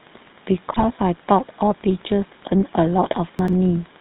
because I thought all teachers earned A lot of money